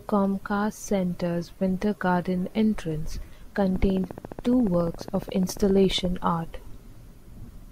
Comcast Center's winter garden entrance contains two works of installation art.